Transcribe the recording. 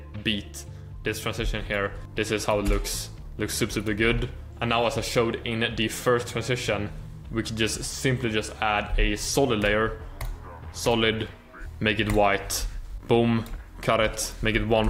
beat this transition here. This is how it looks. Looks super, super good. And now as I showed in the first transition, we can just simply just add a solid layer. Solid, make it white. Boom, cut it, make it one